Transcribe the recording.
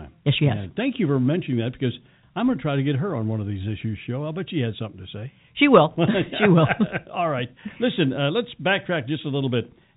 Yes, she has. And thank you for mentioning that because I'm going to try to get her on one of these issues show. I'll bet she has something to say. She will. she will. All right. Listen, uh, let's backtrack just a little bit.